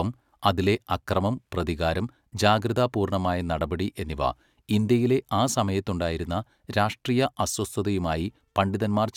അതിലെ അക്രമം, പ്രതികാരം, ജാഗ്രതാ പൂർണ്ണമായ നടപടി എന്നിവ ഇന്ത്യയിലെ ആ സമയത്തുണ്ടായിരുന്ന രാഷ്ട്രീയ അസ്വസ്ഥതയുമായി പണ്ഡിതന്മാർ